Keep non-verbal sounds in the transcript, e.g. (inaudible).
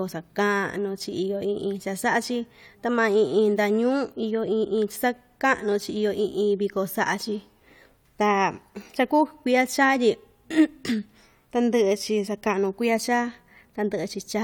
sakaꞌnu‑chi iyo iin iin cha saꞌa‑chi tama iin iin ndaꞌa ñuu iyo iin iin cha sakaꞌnu‑chi iyo iin iin viko saꞌa‑chi ta cha kuu kuiya chaa tyi (noise) tandɨꞌɨ‑chi sakaꞌnu kuiya chaa tandɨꞌɨ‑chi